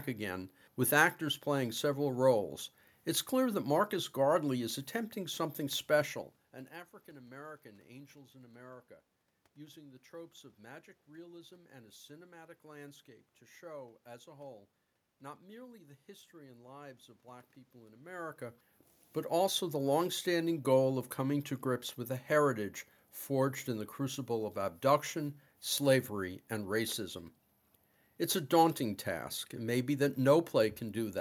again, with actors playing several roles, it's clear that Marcus Gardley is attempting something special, an African American Angels in America, using the tropes of magic realism and a cinematic landscape to show, as a whole, not merely the history and lives of black people in America, but also the long standing goal of coming to grips with a heritage forged in the crucible of abduction, slavery, and racism. It's a daunting task, may maybe that no play can do